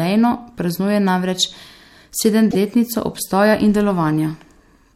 jubilejno, praznuje namreč sedemdesetletnico obstoja in delovanja.